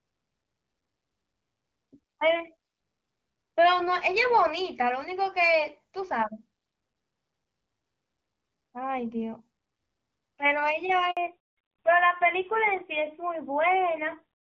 Eh, Pero no, ella es bonita, lo único que tú sabes. Ay, Dios. Pero ella es, pero la película en sí es muy buena,